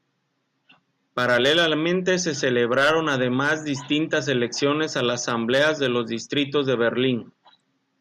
Paralelamente se celebraron además distintas elecciones a las asambleas de los distritos de Berlín.